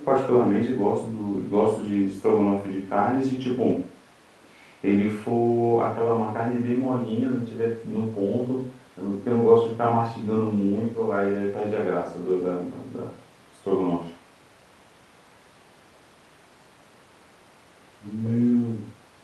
particularmente gosto do, gosto de estrogonofe de carne se, tipo, ele for aquela, uma carne bem molinha, né? Tiver no ponto, eu não- porque eu não gosto de ficar mastigando muito, aí eh, perde a graça do, da, da, da estrogonofe. Hum,